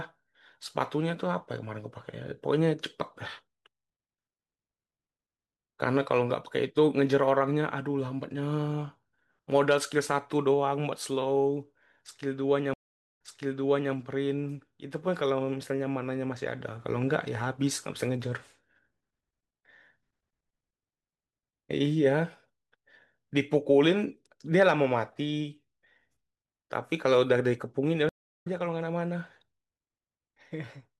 sepatunya tuh apa yang kemarin gue pakai ya? pokoknya cepet dah karena kalau nggak pakai itu ngejar orangnya aduh lambatnya modal skill satu doang buat slow skill dua nyamperin itu pun kalau misalnya mananya masih ada kalau nggak ya habis nggak bisa ngejar iya dipukulin dia lama mati tapi kalau udah dikepungin dia aja kalau nggak ada mana